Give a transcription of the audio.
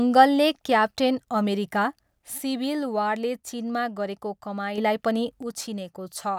दङ्गलले Captain America, Civil वारले चिनमा गरेको कमाईलाई पनि उछिनेको छ।